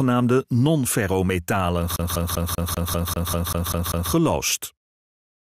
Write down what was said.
zogenaamde non-ferrometalen, geloosd.